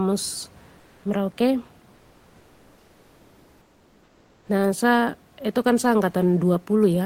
musamus merauke. Nah sa itu kan sa angkatan dua puluh ya